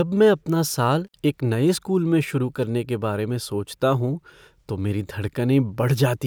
मैं अपना साल एक नए स्कूल में शुरू करने के बारे में सोचता हूँ तो मेरी धड़कनें बढ़ जाती